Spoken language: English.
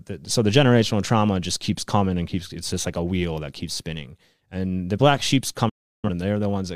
the, so the generational trauma just keeps coming and keeps it's just like a wheel that keeps spinning and the black sheeps come and they're the ones that